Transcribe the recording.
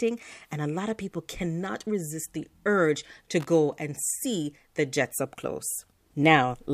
and a lot of people cannot resist the urge to go and see the Jets up close. Now,